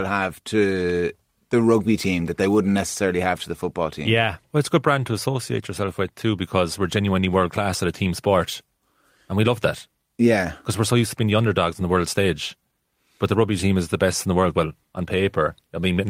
have to the rugby team that they wouldn't necessarily have to the football team. Yeah. Well, it's a good brand to associate yourself with too because we're genuinely world class at a team sport. And we love that. Yeah. Because we're so used to being the underdogs on the world stage. But the rugby team is the best in the world. Well, on paper, I mean, many